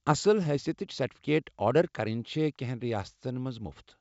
اصل حیثیتٕچ certificate order کرٕنۍ چھےٚ کینٛہَن رِیاستَن منٛز مُفُت۔